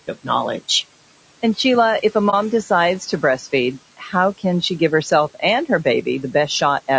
of knowledge. And Sheila, if a mom decides to breastfeed, how can she give herself and her baby the best shot at